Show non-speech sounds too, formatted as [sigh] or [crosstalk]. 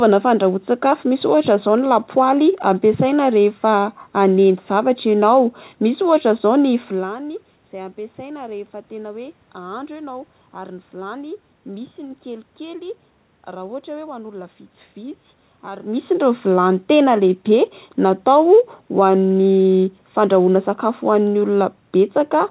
fandrahoan-tsakafo misy ohatra zao ny lapoaly ampesaina rehefa hanendy zavatra ianao. Misy ohatra zao ny vilany izay ampesaina rehefa tena oe ahandro ianao, ary ny vilany misy ny kelikely raha ohatra oe hoan'ny olona vitsivitsy, ary misy ireo vilany tena lehibe natao hoan'ny [hesitation] fandrahoana sakafo hoan'ny olona betsaka